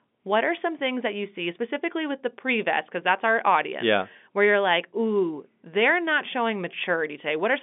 what are some things that you see specifically with the pre vets, because that's our audience, yeah. where you're like, ooh, they're not showing maturity today? What are some